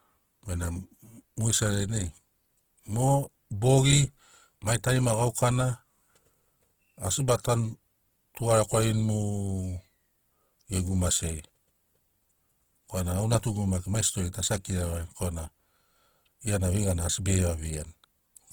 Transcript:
Benamo mogesina dainai mo bogi mai tarima gaukana asi ba tanu tugarekwarini mu gegu mase ai korana au nturu maki mai stori asi a kira vararini korana vei gana asi bege veiani